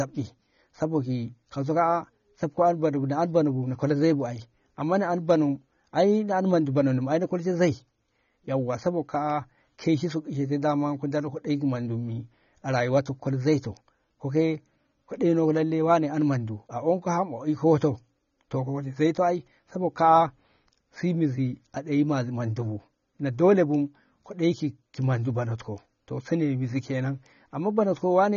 zabƙi saboki kauso ka'a safko an bonabu da an bona bu na kola zei bu ai she amma na an bano ai e da'an mendu banon mu ai kolshe zai yau wa saboka ke shi sau daman ku ɗalko ɗe shi mandu a rayuwa tu kol zai to ko ke ko ɗeno lalle wane an mandu a omko ham ko eko wo'oto to wali se to ai saboka se mizi ɗei man mizibu na dole bu ko ɗeishi tu mandu ba natko to se ne bizi kenan amma bonatko wane